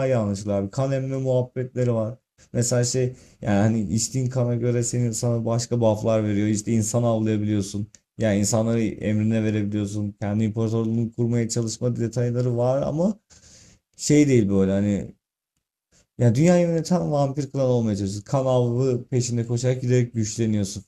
iyi anlaşılır abi. Kan emme muhabbetleri var. Mesela şey yani hani içtiğin kana göre senin sana başka buff'lar veriyor. İşte insan avlayabiliyorsun. Yani insanları emrine verebiliyorsun. Kendi imparatorluğunu kurmaya çalışma detayları var ama şey değil böyle hani ya dünyayı yöneten vampir klan olmaya çalışıyorsun. Kan avı peşinde koşarak giderek güçleniyorsun